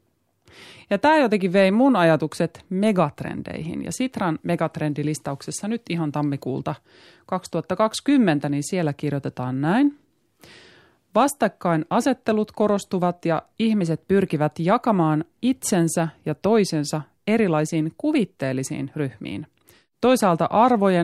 ja tämä jotenkin vei mun ajatukset megatrendeihin. Ja Sitran megatrendilistauksessa nyt ihan tammikuulta 2020, niin siellä kirjoitetaan näin. Vastakkainasettelut korostuvat ja ihmiset pyrkivät jakamaan itsensä ja toisensa erilaisiin kuvitteellisiin ryhmiin – Toisaalta arvojen,